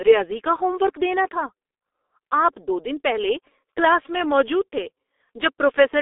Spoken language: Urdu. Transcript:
ریاضی کا ہوم ورک دینا تھا؟ آپ دو دن پہلے کلاس میں موجود تھے جب پروفیسر